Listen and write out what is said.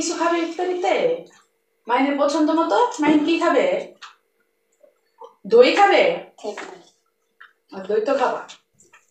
কিছু খাবে ইফতারিতে মাইনের পছন্দ মতো মাইন কি খাবে দই খাবে আর দই তো খাবা